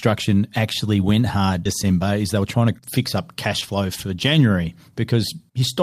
construction actually went hard December is they were trying to fix up cash flow for January because